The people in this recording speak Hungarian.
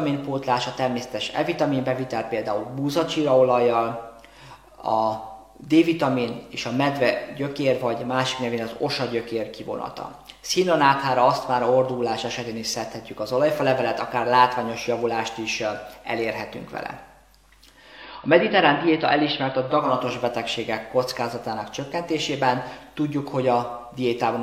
pótlása, természetes E-vitamin bevitel például búzacsiráolajjal, a D-vitamin és a medve gyökér, vagy másik nevén az osa gyökér kivonata. Színon áthára azt már ordulás esetén is szedhetjük az olajfa levelet, akár látványos javulást is elérhetünk vele. A mediterrán diéta elismert a daganatos betegségek kockázatának csökkentésében. Tudjuk, hogy a diétában